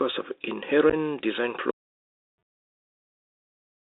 of inherent design flaws